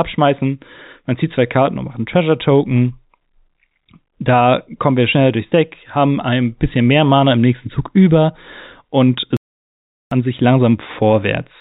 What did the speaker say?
abschmeißen. Man zieht zwei Karten und macht einen Treasure-Token. Da kommen wir schneller durchs Deck, haben ein bisschen mehr Mana im nächsten Zug über und man sich langsam vorwärts.